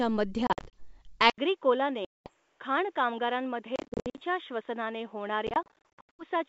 मध्यात, ऍग्रीकोलाने खाण कामगारांमध्ये धुळीच्या श्वसनाने होणाऱ्या फुफ्फुसाच्या